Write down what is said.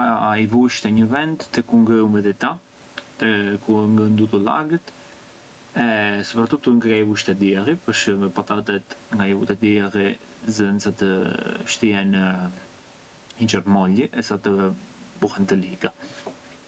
ka i vush te një vend te ku ngë ë umidita, ku ngë ndutu lagët e sopratuttu ngë ka i vush te dialli, përçë patatet nga i vu te dialli zënë sa të shtien i germogli e sa të buhen të liga.